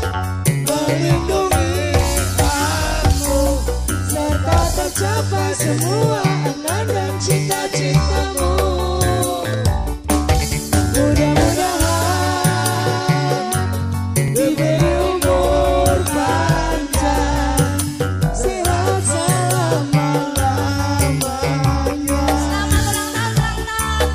melindungi kamu serta tercapai semua angan dan cita-cita